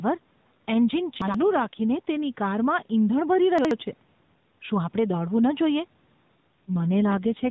Engine ચાલુ રાખીને તેની કારમાં ઇંધણ ભરી રહ્યો છે. શું આપણે દોડવું ન જોઈએ? મને લાગે છે